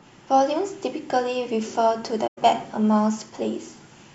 volumes typically refer to the bet amounts place